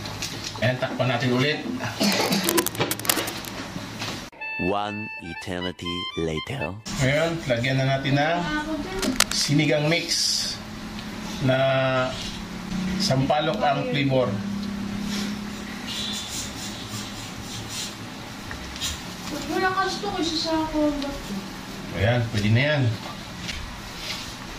Ayan, takpan natin ulit. One eternity later. Ayan, lagyan na natin ng sinigang mix na sampalok ang flavor. Wala ka gusto ko isa sa combat ko. Ayan, pwede na yan.